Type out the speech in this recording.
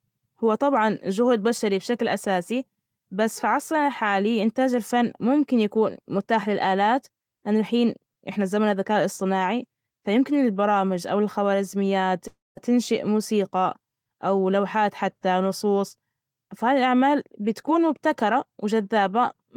هو طبعا جهد بشري بشكل أساسي، بس في عصرنا الحالي إنتاج الفن ممكن يكون متاح للآلات، لأنه الحين نحن فى زمن الذكاء الإصطناعي، فيمكن للبرامج أو الخوارزميات تنشئ موسيقى أو لوحات حتى نصوص، فهذه الأعمال بتكون مبتكرة وجذابة،